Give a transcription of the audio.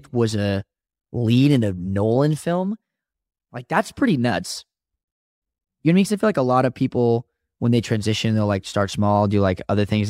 was a lead in a Nolan film. Like that's pretty nuts. You know, it makes it feel like a lot of people when they transition, they'll like start small, do like other things.